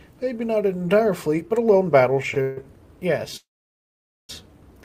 Maybe not an entire fleet, but a lone battleship, yes.